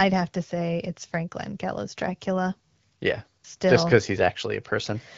I'd have to say it's Frank Langella's Dracula. Yeah. Still. Just because he's actually a person.